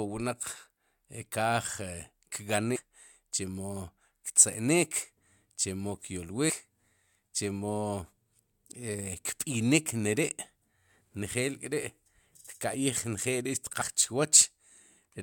wnaq kaaj e kkani'j chemo ktze'nik chemo kyolwik, chemo e kb'nik neri' njeel k'ri tka'yij njel ri' tqaaj chwoch,